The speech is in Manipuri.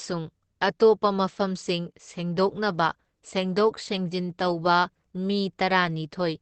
ꯑꯇꯣꯞꯄ ꯃꯐꯝꯁꯤꯡ ꯁꯦꯡꯗꯣꯛꯅꯕ ꯁꯦꯡꯗꯣꯛ ꯁꯦꯡꯖꯤꯟ ꯇꯧꯕ ꯃꯤ ꯇꯔꯥꯅꯤꯊꯣꯢ